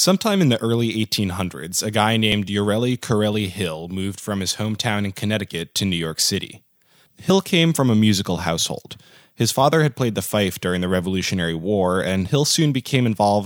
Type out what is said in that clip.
Sometime in the early 1800s, a guy named Ureli Corelli Hill moved from his hometown in Connecticut to New York City. Hill came from a musical household. His father had played the fife during the Revolutionary War, and Hill soon became involved